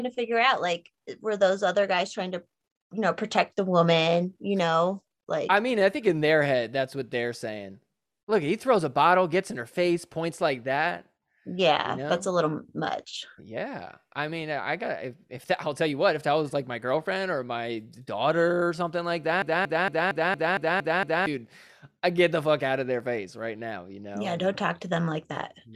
to figure out. Like, eh, were those other guys trying to, you know, protect the woman? You know, like. I mean, I think in their head, that's what they're saying. Look, he throws a bottle, gets in her face, points like that yeah you know? that's a little much yeah i mean uh, i got if, if that, i'll tell you what if that was like my girlfriend or my daughter or something like that dude i get the fuck out of their face right now you know yeah don't talk to them like that